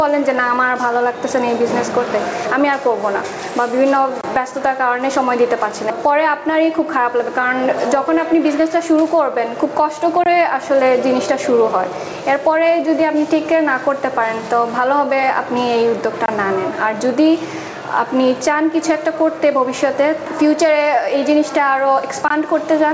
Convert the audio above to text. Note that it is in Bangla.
বলেন যে না আমার ভালো লাগতেছে না এই বিজনেস করতে আমি আর করবো না বা বিভিন্ন ব্যস্ততার কারণে সময় দিতে পারছি না পরে আপনারই খুব খারাপ লাগবে কারণ যখন আপনি বিজনেসটা শুরু করবেন খুব কষ্ট করে আসলে জিনিসটা শুরু হয় এরপরে যদি আপনি ঠিক না করতে পারেন তো ভালো হবে আপনি এই উদ্যোগটা না নেন আর যদি আপনি চান কিছু একটা করতে ভবিষ্যতে ফিউচারে এই জিনিসটা আরও এক্সপান্ড করতে চান